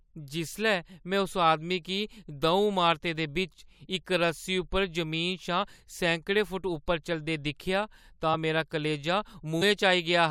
जिसलै में उस आदमी गी द'ऊं अमारतें दे बिच्च इक रस्सी उप्पर जमीना शा सैकड़ें फुट्ट उप्पर चलदे दिक्खेआ तां मेरा कलेजा मुहैं च आई गेआ